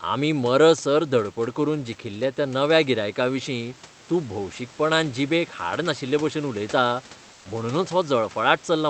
आमी मरसर धडपड करून जिखिल्ल्या त्या नव्या गिरायकाविशीं तूं भौशीकपणान जीबेक हाड नाशिल्लेभशेन उलयता. म्हणूनच हो जळफळाट चल्ला